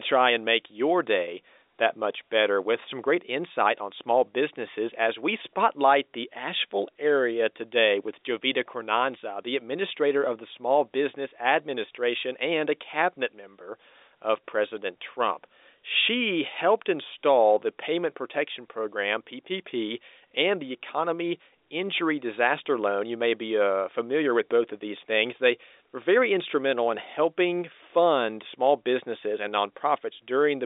try and make your day that much better with some great insight on small businesses as we spotlight the Asheville area today with Jovita Carranza, the administrator of the Small Business Administration and a cabinet member of President Trump. She helped install the Payment Protection Program, PPP, and the Economy Injury Disaster Loan. You may be uh, familiar with both of these things. They were very instrumental in helping fund small businesses and nonprofits during the